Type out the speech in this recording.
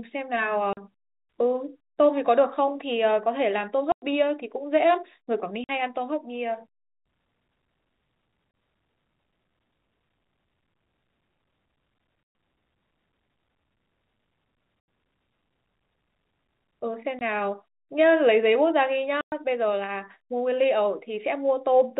xem nào, ờ, ừ, tôm thì có được không thì ờ, có thể làm tôm hấp bia thì cũng dễ lắm. Người Quảng Ninh hay ăn tôm hấp bia. Ừ, xem nào nhá lấy giấy bút ra ghi nhá bây giờ là mua nguyên liệu thì sẽ mua tôm